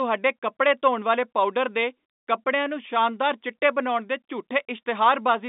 ਤੁਹਾਡੇ ਕੱਪੜੇ ਧੋਣ ਵਾਲੇ ਪਾਊਡਰ ਦੇ ਕਪੜਿਆਂ ਨੂੰ ਸ਼ਾਨਦਾਰ ਚਿੱਟੇ ਬਣਾਉਣ ਦੇ ਝੂਠੇ ਇਸ਼ਤਿਹਾਰਬਾਜ਼ੀ